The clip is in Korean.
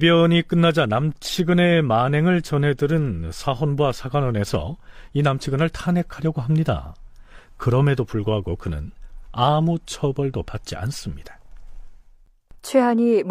외변이 끝나자 남측은의 만행을 전해들은 사헌부와 사관원에서 이 남측은을 탄핵하려고 합니다. 그럼에도 불구하고 그는 아무 처벌도 받지 않습니다. 최한이